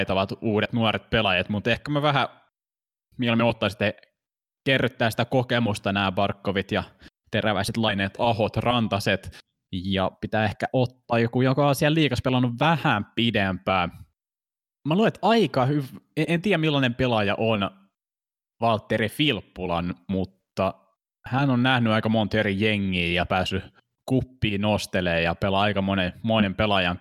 taitavat uudet nuoret pelaajat, mutta ehkä mä vähän mieluummin ottaisin kerryttää sitä kokemusta nämä Barkovit ja teräväiset laineet, ahot, rantaset, ja pitää ehkä ottaa joku, joka on siellä liikas pelannut vähän pidempään. Mä luulen, että aika hyv- en, en tiedä millainen pelaaja on Valtteri Filppulan, mutta hän on nähnyt aika monta eri jengiä ja päässyt kuppiin nostelee ja pelaa aika monen, monen pelaajan